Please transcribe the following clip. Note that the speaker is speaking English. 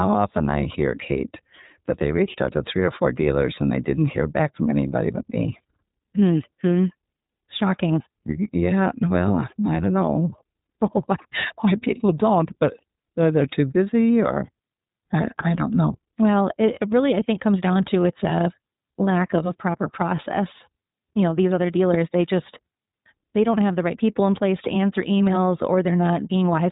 often I hear Kate. But they reached out to three or four dealers and they didn't hear back from anybody but me. Mm-hmm. Shocking. Yeah, well, I don't know oh, why people don't, but they're too busy or I, I don't know. Well, it really, I think, comes down to it's a lack of a proper process. You know, these other dealers, they just, they don't have the right people in place to answer emails or they're not being wise